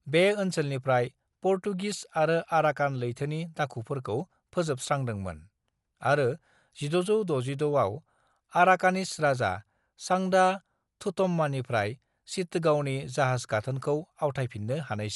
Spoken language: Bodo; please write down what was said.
बे ओनसोलनिफ्राय पुर्तगिस आरो आराकान लैथोनि दाखुफोरखौ फोजोबस्रांदोंमोन, आरो 1666 आव आराकानीज राजा, सांडा थुधम्मानिफ्राय चिटगांवनि जाहाज-गाथोनखौ आवथायफिन्नो हानायसै।"